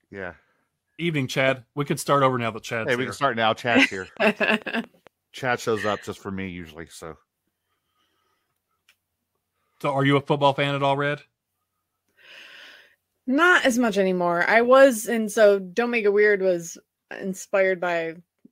Yeah. Evening, Chad. We could start over now that Chad. Hey, we here. can start now. Chad's here. Chad shows up just for me usually. So. So, are you a football fan at all, Red? Not as much anymore. I was, and so Don't Make It Weird was inspired by